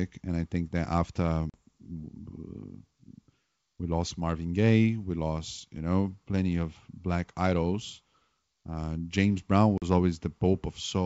and I think that after we lost Marvin Gaye, we lost you know plenty of black idols. Uh, James Brown was always the Pope of Soul,